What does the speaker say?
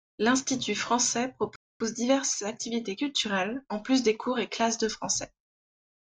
L'Institut français propose diverses activités culturelles, en plus des cours et classes de français.